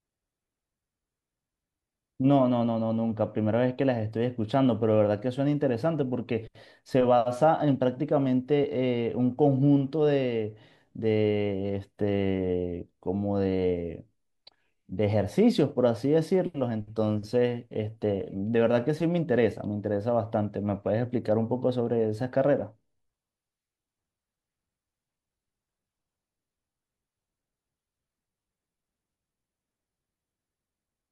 No, no, no, no, nunca. Primera vez que las estoy escuchando, pero de verdad que suena interesante porque se basa en prácticamente eh, un conjunto de, de, este, como de de ejercicios, por así decirlos. Entonces, este, de verdad que sí me interesa, me interesa bastante. ¿Me puedes explicar un poco sobre esas carreras?